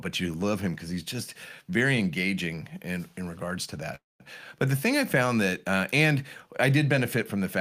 but you love him because he's just very engaging in in regards to that. But the thing I found that, uh, and I did benefit from the